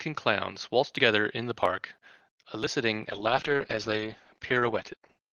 looking clowns waltzed together in the park eliciting laughter as they pirouetted.